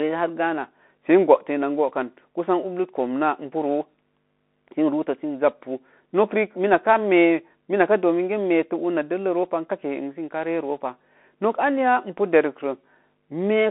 ree har ghana sə gooto ina n gōōkan sə gooto ublut komna n pu roo, sin ru̱uto sə njappu. Nok riik mina me̱e, mina kə doo minge n mee to una dellə roo pa n ka lee n sə ka ree roo pah. Nok anya ipu derkro, meeka